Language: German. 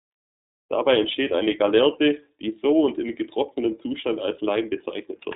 Dabei entsteht eine Gallerte, die so und in getrocknetem Zustand als „Leim“ bezeichnet